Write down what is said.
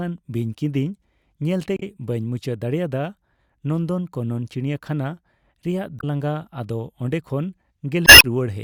ᱵᱤᱧᱼᱠᱤᱫᱤᱧ ᱧᱮᱞ ᱛᱮᱜᱮ ᱵᱟᱹᱧ ᱢᱩᱪᱟᱹᱫ ᱫᱟᱲᱮᱭᱟᱫᱟ᱾ ᱱᱚᱱᱫᱚᱱ ᱠᱟᱱᱚᱱ ᱪᱤᱲᱤᱭᱟ ᱠᱷᱟᱱᱟ ᱨᱮᱭᱟᱜ ᱞᱟᱝᱜᱟ, ᱟᱫᱚ ᱚᱸᱰᱮ ᱠᱷᱚᱱ ᱜᱮᱞᱮ ᱨᱩᱣᱟᱹᱲ ᱦᱮᱡ